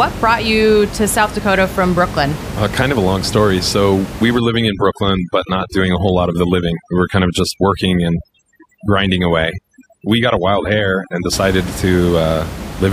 what brought you to South Dakota from Brooklyn? Uh, kind of a long story. So we were living in Brooklyn, but not doing a whole lot of the living. We were kind of just working and grinding away. We got a wild hair and decided to uh, live